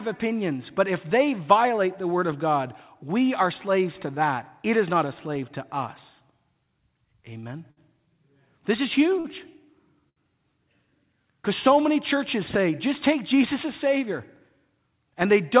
opinions, but if they violate the word of God, we are slaves to that. It is not a slave to us. Amen. This is huge. Because so many churches say, just take Jesus as Savior. And they